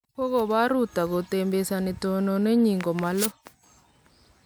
Kokobar Ruto kotembesi tononenyin komaloo.